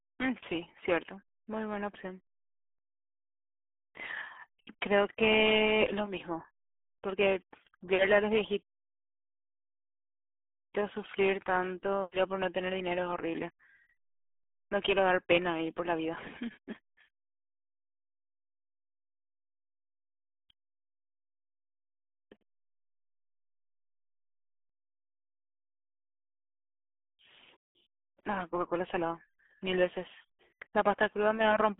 Mm, sí, cierto. Muy buena opción. Creo que lo mismo, porque verle a los viejitos sufrir tanto yo por no tener dinero es horrible. No quiero dar pena ahí por la vida. Ah, Coca-Cola salada, mil veces. La pasta cruda me va a romper